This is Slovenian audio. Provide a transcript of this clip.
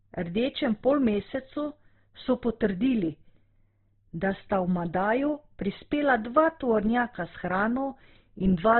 Rdečem polmesecu so potrdili, da sta v Madajo prispela dva tovornjaka s hrano in dva